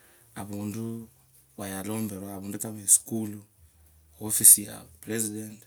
wayalomperawa, office, ya presideri